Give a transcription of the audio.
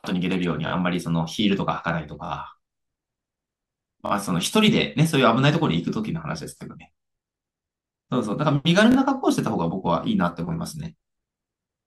と逃げれるように、あんまりそのヒールとか履かないとか、まあその一人でね、そういう危ないところに行く時の話ですけどね。そうそう。だから身軽な格好をしてた方が僕はいいなって思いますね。